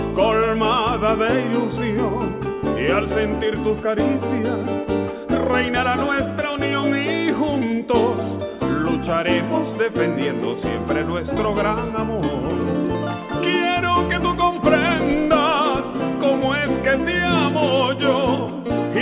colmada de ilusión y al sentir tus caricias reinará nuestra unión y juntos lucharemos defendiendo siempre nuestro gran amor. Quiero que tú comprendas cómo es que te amo yo